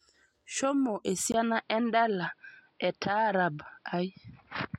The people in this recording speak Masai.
shomo esiana endala etaarab ai